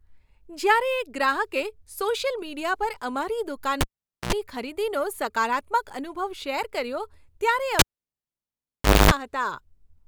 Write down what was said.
જ્યારે એક ગ્રાહકે સોશિયલ મીડિયા પર અમારી દુકાનમાં તેમની ખરીદીનો સકારાત્મક અનુભવ શેર કર્યો, ત્યારે થયાં હતાં.